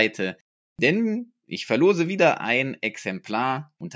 Denn ich verlose wieder ein Exemplar unter